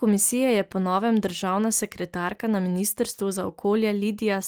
komisije je po novem državna sekretarka na ministrstvu za okolje Lidija